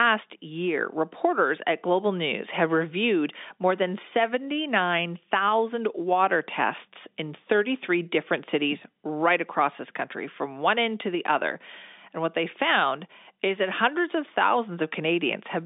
past year, reporters at Global News have reviewed more than 79,000 water tests in 33 different cities right across this country, from one end to the other. And what they found is that hundreds of thousands of Canadians have